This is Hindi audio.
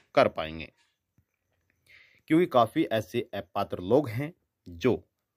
कर पाएंगे क्योंकि काफ़ी ऐसे अपात्र लोग हैं जो